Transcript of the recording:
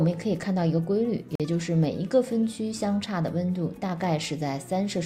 们也可以看到一个规律，也就是每一个分区相差的温度大概是在三摄